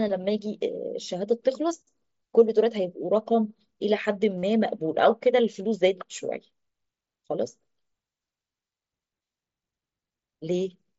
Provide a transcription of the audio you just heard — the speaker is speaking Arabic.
لما اجي آه، الشهاده تخلص كل دولت هيبقوا رقم الى حد ما مقبول او كده الفلوس زادت شويه خلاص ليه